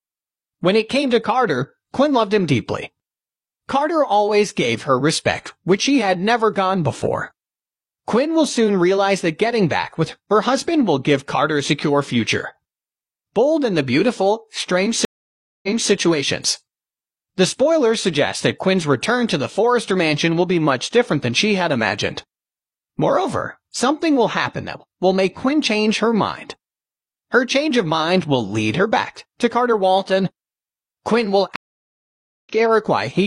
When it came to Carter, Quinn loved him deeply. Carter always gave her respect, which she had never gone before. Quinn will soon realize that getting back with her husband will give Carter a secure future. Bold in the beautiful, strange situations. The spoilers suggest that Quinn's return to the Forrester mansion will be much different than she had imagined. Moreover, something will happen that will make Quinn change her mind. Her change of mind will lead her back to Carter Walton. Quinn will Eric why he